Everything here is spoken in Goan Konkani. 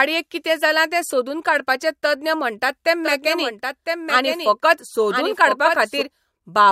गाडयेक कितें जालां तें सोदून काडपाचे तज्ञ म्हणटात हे मॅकॅनिक, आनी फकत 'सोदून काडपा'खाातीर